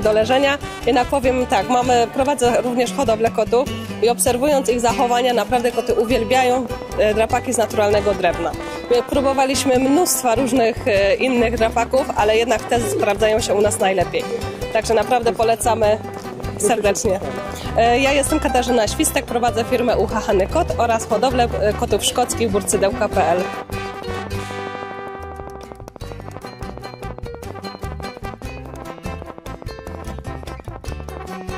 do leżenia. Jednak powiem tak, mamy, prowadzę również hodowlę kotów i obserwując ich zachowania, naprawdę koty uwielbiają e, drapaki z naturalnego drewna. My próbowaliśmy mnóstwa różnych e, innych drapaków, ale jednak te sprawdzają się u nas najlepiej. Także naprawdę polecamy serdecznie. E, ja jestem Katarzyna Świstek, prowadzę firmę Uchahany Kot oraz hodowlę kotów szkockich burcydełka.pl.